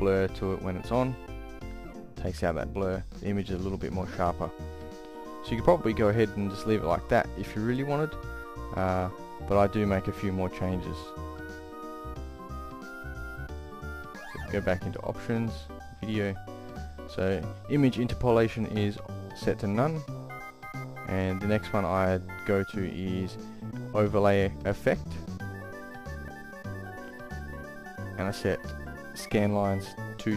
blur to it when it's on takes out that blur the image is a little bit more sharper so you could probably go ahead and just leave it like that if you really wanted uh, but I do make a few more changes so go back into options video so image interpolation is set to none and the next one I go to is overlay effect and I set scan lines two